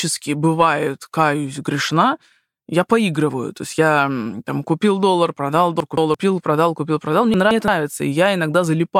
бывает, каюсь грешна, я поигрываю. То есть я там купил доллар, продал доллар, купил, продал, купил, продал. Мне это нравится, и я иногда залипаю